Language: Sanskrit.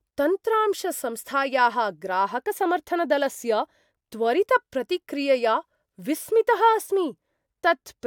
तन्त्रांशसंस्थायाः ग्राहकसमर्थनदलस्य त्वरितप्रतिक्रियया विस्मितः अस्मि।